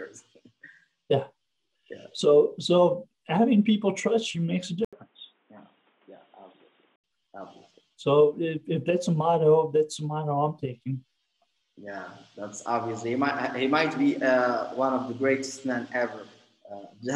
yeah. yeah. So so having people trust you makes a difference. Yeah. Yeah. So if, if that's a motto, that's a motto I'm taking. Yeah, that's obviously. He might, he might be uh, one of the greatest men ever, uh,